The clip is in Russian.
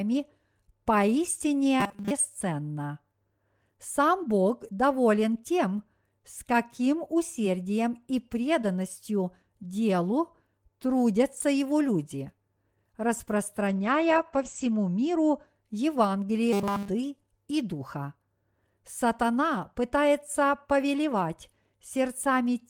поистине бесценна. Сам Бог доволен тем, с каким усердием и преданностью делу трудятся его люди, распространяя по всему миру Евангелие воды и духа. Сатана пытается повелевать сердцами